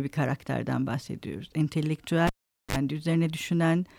bir karakterden bahsediyoruz. Entelektüel kendi üzerine düşünen,